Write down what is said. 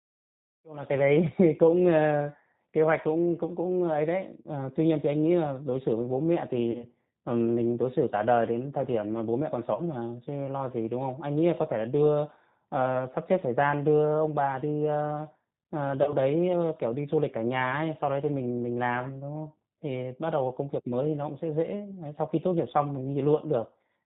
ừ, nói chung là cái đấy cũng ờ, kế hoạch cũng cũng cũng ấy đấy Ờ, tuy nhiên thì anh nghĩ là đối xử với bố mẹ thì ờ, mình đối xử cả đời đến thời điểm mà bố mẹ còn sống mà chứ lo gì đúng không anh nghĩ là có thể là đưa ờ, sắp xếp thời gian đưa ông bà đi ờ, ờ, đâu đấy ờ, kiểu đi du lịch cả nhà ấy sau đấy thì mình mình làm đúng không thì bắt đầu công việc mới thì nó cũng sẽ dễ đấy, sau khi tốt nghiệp xong mình đi luôn cũng được